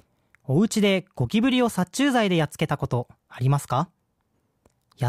お家でゴキブリを殺虫剤でやっつけたことありますかや